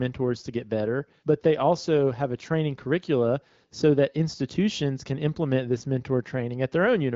mentors to get better, but they also have a training curricula so that institutions can implement this mentor training at their own